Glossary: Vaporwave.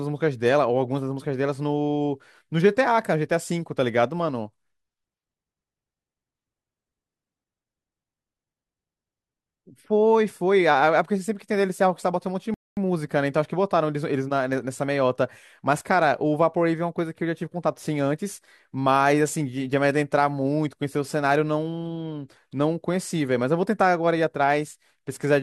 das músicas dela, ou algumas das músicas delas, no, no GTA, cara, GTA V, tá ligado, mano? Foi, foi. Ah, É porque sempre que tem DLC, a Rockstar bota um monte de música, né? Então acho que botaram eles, eles na- nessa meiota. Mas, cara, o Vaporwave é uma coisa que eu já tive contato sim antes, mas assim, de, de me adentrar muito, conhecer o cenário, não não conheci, velho. Mas eu vou tentar agora ir atrás, pesquisar